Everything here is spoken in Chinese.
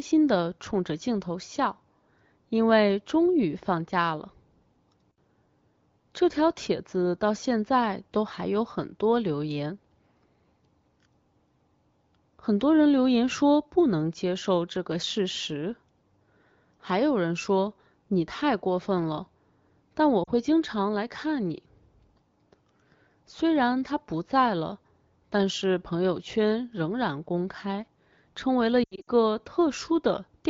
心的冲着镜头笑，因为终于放假了。这条帖子到现在都还有很多留言，很多人留言说不能接受这个事实，还有人说你太过分了，但我会经常来看你。虽然他不在了，但是朋友圈仍然公开，成为了一个特殊的